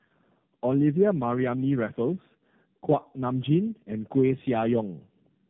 Olivia Mariamne Raffles Kuak Nam Jin and Koeh Sia Yong